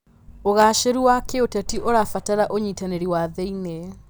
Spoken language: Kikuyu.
ũgacĩĩru wa kĩũteti ũrabatara ũnyitanĩri wa thĩiniĩ.